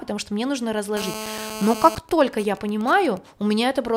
потому что мне нужно разложить. Но как только я понимаю, у меня это просто